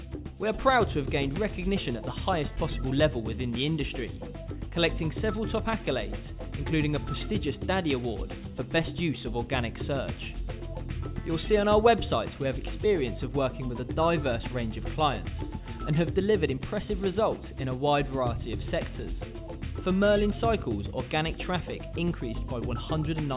We are proud to have gained recognition at the highest possible level within the industry, collecting several top accolades, including a prestigious DADI Award for best use of organic search. You'll see on our website we have experience of working with a diverse range of clients and have delivered impressive results in a wide variety of sectors. For Merlin Cycles, organic traffic increased by